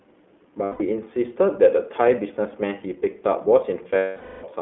but he insisted that the Thai businessman he picked up was in fact